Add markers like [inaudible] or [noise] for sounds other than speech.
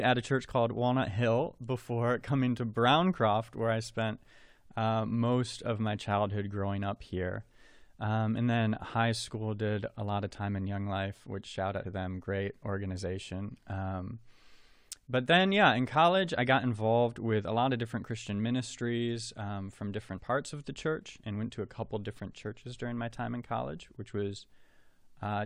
at a church called Walnut Hill before [laughs] coming to Browncroft, where I spent uh, most of my childhood growing up here. Um, and then high school did a lot of time in Young Life, which shout out to them, great organization. Um, but then, yeah, in college, I got involved with a lot of different Christian ministries um, from different parts of the church and went to a couple different churches during my time in college, which was uh,